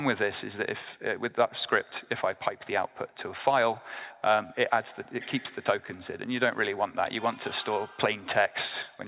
with this is that if, uh, with that script, if I pipe the output to a file, um, it, adds the, it keeps the tokens in, and you don't really want that. You want to store plain text when